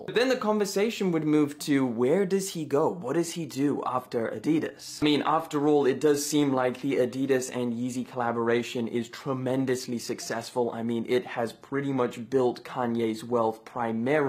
But then the conversation would move to where does he go? What does he do after Adidas? I mean, after all, it does seem like the Adidas and Yeezy collaboration is tremendously successful. I mean, it has pretty much built Kanye's wealth primarily